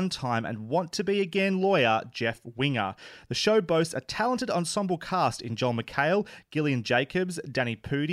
time and want to be again lawyer Jeff Winger. The show boasts a talented ensemble cast in Joel McHale, Gillian Jacobs, Danny Pudi,